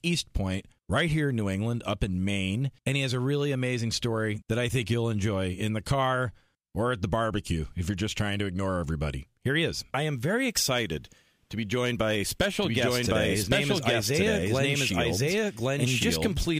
east point right here in New England, up in Maine. And he has a really amazing story that I think you'll enjoy in the car or at the barbecue if you're just trying to ignore everybody. Here he is. I am very excited to be joined by a special guest today. His name is Isaiah Glen Shields, and he just completed